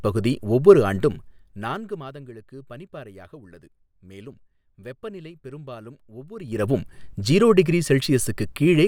பகுதி ஒவ்வொரு ஆண்டும் நான்கு மாதங்களுக்கு பனிப்பாறையாக உள்ளது, மேலும் வெப்பநிலை பெரும்பாலும் ஒவ்வொரு இரவும் ஜீரோ டிகிரி செல்ஷியஸுக்கு கீழே